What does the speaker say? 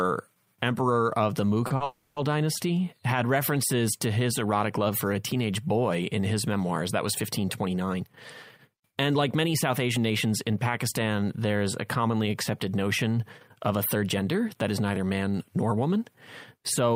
emperor of the Mughal dynasty, had references to his erotic love for a teenage boy in his memoirs. That was 1529. And like many South Asian nations, in Pakistan, there's a commonly accepted notion of a third gender that is neither man nor woman. So